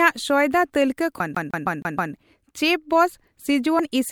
ᱥᱚᱭᱫᱟ ᱛᱟᱹᱞᱠᱟᱹ ᱠᱷᱚᱱ ᱪᱮᱯᱷᱵᱚᱥᱥ ᱥᱠᱤᱡᱣᱟᱱ